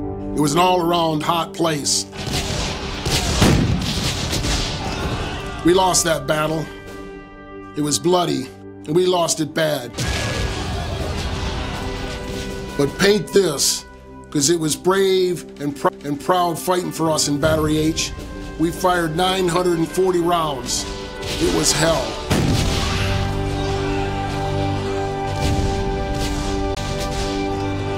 It was an all around hot place. We lost that battle. It was bloody, and we lost it bad. But paint this, because it was brave and proud fighting for us in Battery H. We fired 940 rounds. It was hell.